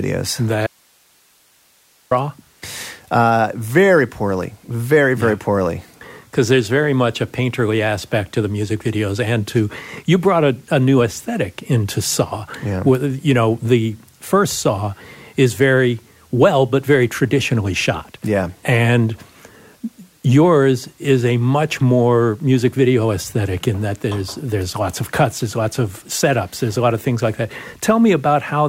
videos. That's draw? Uh, very poorly, very very yeah. poorly. Because there's very much a painterly aspect to the music videos, and to you brought a, a new aesthetic into Saw. Yeah. With, you know, the first Saw is very well, but very traditionally shot. Yeah, and Yours is a much more music video aesthetic in that there's there's lots of cuts, there's lots of setups, there's a lot of things like that. Tell me about how